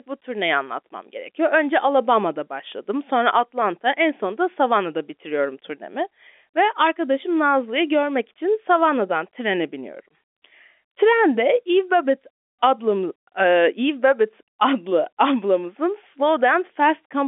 bu turneyi anlatmam gerekiyor. Önce Alabama'da başladım. Sonra Atlanta, en sonunda Savannah'da bitiriyorum turnemi. Ve arkadaşım Nazlı'yı görmek için Savannah'dan trene biniyorum. Trende Eve Babbitt adlı, e, Eve Babbitt adlı ablamızın Slow Dance Fast